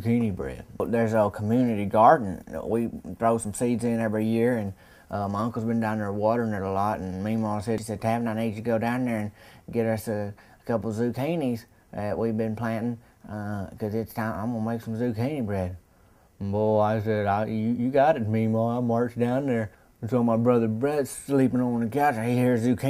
zucchini bread. There's a community garden we throw some seeds in every year, and uh, my uncle's been down there watering it a lot, and Meemaw said she said, Tavin, I need you to go down there and get us a, a couple zucchinis that we've been planting, because uh, it's time, I'm going to make some zucchini bread. Boy, I said, I, you, you got it, Meemaw. I marched down there. And so my brother Brett's sleeping on the couch. He hears zucchini